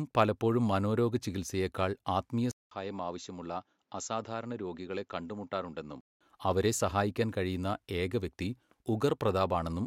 പലപ്പോഴും മനോരോഗ ചികിത്സയേക്കാൾ ആത്മീയസഹായം ആവശ്യമുള്ള അസാധാരണ രോഗികളെ കണ്ടുമുട്ടാറുണ്ടെന്നും അവരെ സഹായിക്കാൻ കഴിയുന്ന ഏക വ്യക്തി ഉഗർ പ്രതാപാണെന്നും